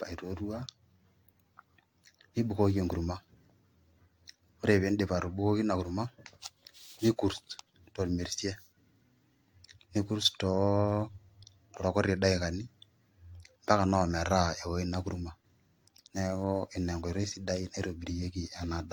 aitootua nibukoki enkurma ore piidip atubukoki ina kurma nikurst tormesie nikurst toorkuti daikani mpaka naa ometaa keo ina kurma, neeku ina enkoitoi sidai naitobirieki ena